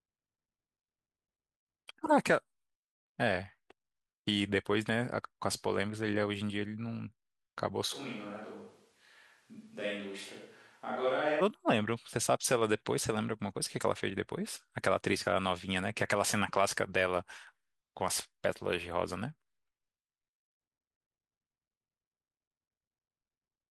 Caraca. É. E depois, né, a- com as polêmicas, ele hoje em dia ele não acabou sumindo, né, do, da indústria. Agora ela eu não lembro. Você sabe se ela depois, você lembra alguma coisa? O que é que ela fez depois? Aquela atriz que era novinha, né? Que é aquela cena clássica dela com as pétalas de rosa, né?